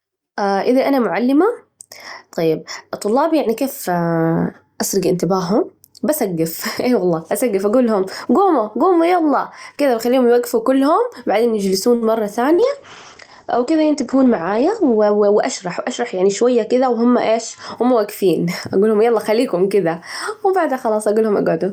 إذا أنا معلمة، طيب، الطلاب يعني كيف أسرج إنتباههم؟ بسجف أي والله أسجف، أجول لهم جوموا جوموا، يلا، كده نخليهم يوجفوا كلهم، بعدين يجلسون مرة ثانية، وكده ينتبهون معايا، و أشرح وأشرح، يعني شوية كده، وهم إيش؟ وهم واجفين، أجول لهم يلا خليكم كده، وبعدها خلاص أجول لهم اجعدوا.